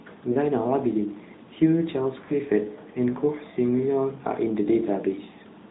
Zainal Abidin Hugh Charles Clifford and Koh Seng Leong Are in The Database